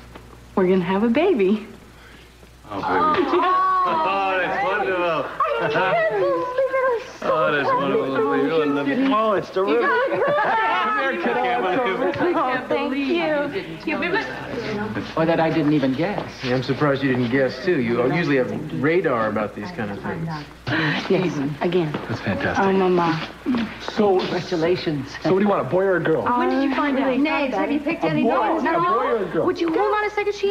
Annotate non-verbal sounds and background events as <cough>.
We're going to have a baby. Oh, baby. Oh, <laughs> oh that's wonderful. Oh, that's wonderful. You're living. Oh, it's terrific. You got it right. Come here, I can't oh, believe you didn't Or that I didn't even guess. Yeah, I'm surprised you didn't guess, too. You usually have radar about these kind of things. Yes, again. That's fantastic. Oh, Mama. So, congratulations. So what do you want, a boy or a girl? Oh, when did you find out? Names, have you picked any boy, no, boy or a girl? Would you hold on a second? She